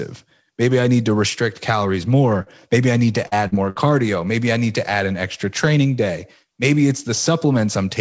Maybe I need to restrict calories more. Maybe I need to add more cardio. Maybe I need to add an extra training day. Maybe it's the supplements I'm